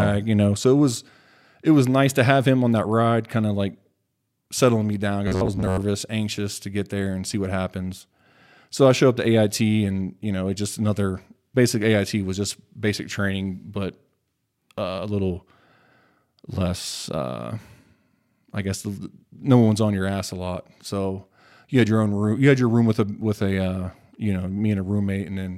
Bragg. You know, so it was it was nice to have him on that ride, kind of like settling me down because I was nervous, anxious to get there and see what happens. So I show up to AIT, and you know, it just another basic AIT was just basic training, but uh, a little less. Uh, I guess the, no one's on your ass a lot. So you had your own room. You had your room with a with a uh, you know me and a roommate, and then